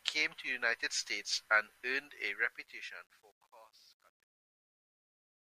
came to the United States and earned a reputation for cost cutting.